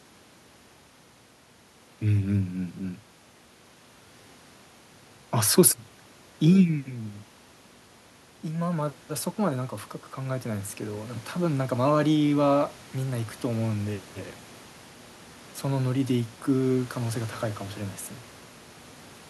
うんうんうんうん。あ、そうっす。いいん今まだそこまでなんか深く考えてないんですけど、多分なんか周りはみんな行くと思うんで、そのノリで行く可能性が高いかもしれないですね。